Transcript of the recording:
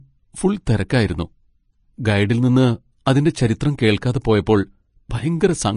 full തെരക്കായിരുന്നു, ഗൈഡിൽ നിന്ന് അതിന്റെ ചരിത്രം കേൾക്കാതെ പോയപ്പോൾ ഭയങ്കര